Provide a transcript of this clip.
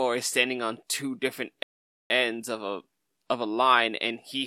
for is standing on two different ends of a of a line and he